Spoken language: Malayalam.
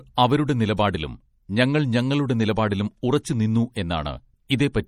അവരുടെ നിലപാടിലും ഞങ്ങളൾ ഞങ്ങളുടെ നിലപാടിലും ഉറച്ചുനിന്നു എന്നാണ് ഇതേപ്പറ്റി